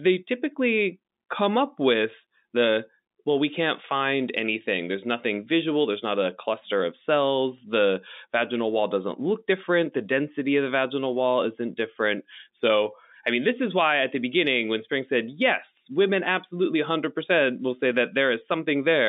typically come up with the well, we can't find anything. There's nothing visual. There's not a cluster of cells. The vaginal wall doesn't look different. The density of the vaginal wall isn't different. So I mean, this is why at the beginning, when Spring said, yes, women absolutely 100% will say that there is something there.